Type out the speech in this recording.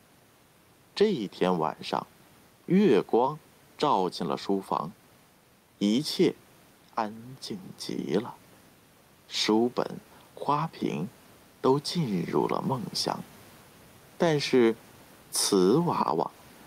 这一天晚上，月光照进了书房，一切安静极了，书本、花瓶都进入了梦乡，但是瓷娃娃